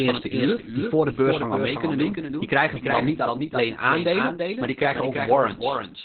van het eerste uur, die voor de beursgang al mee kunnen doen, die krijgen dan niet alleen aandelen, maar die krijgen ook warrants.